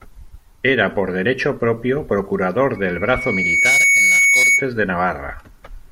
Era por derecho propio procurador del brazo militar en las Cortes de Navarra.